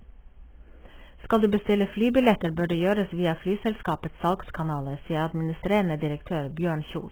Skal du bestille flybilletter bør det gjøres via flyselskapets salgskanaler, sier administrerende direktør Bjørn Kjos.